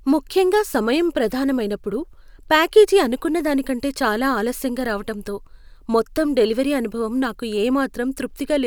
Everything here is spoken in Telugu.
ముఖ్యంగా సమయం ప్రధానం అయినప్పుడు, ప్యాకేజీ అనుకున్న దానికంటే చాలా ఆలస్యంగా రావటంతో, మొత్తం డెలివరీ అనుభవం నాకు ఏమాత్రం తృప్తిగా